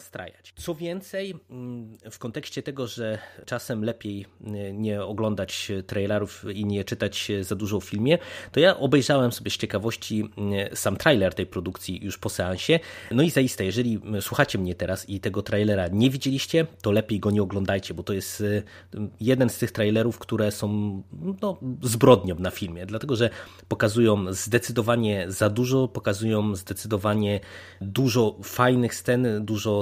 nastrajać. Co więcej, mm, w kontekście tego, że czasem lepiej e, nie oglądać trailerów i nie czytać e, za dużo o filmie, to ja obejrzałem sobie z ciekawości sam trailer tej produkcji już po seansie. No i zaiste, jeżeli słuchacie mnie teraz i tego trailera nie widzieliście, to lepiej go nie oglądajcie, bo to jest jeden z tych trailerów, które są no, zbrodnią na filmie, dlatego że pokazują zdecydowanie za dużo, pokazują zdecydowanie dużo fajnych scen, dużo